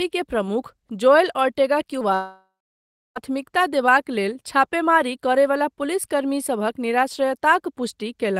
के प्रमुख, Joel Ortega Cuevas प्राथमिकता देबाक लेल छापेमारी करयवला पुलिसकर्मीसभक निराश्रयताक पुष्टि